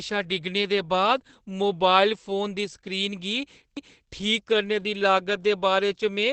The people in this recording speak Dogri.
शा डिग्गने दे बाद मोबाइल फोन दी स्क्रीन गी ठीक करने दी लागता दे बारे च में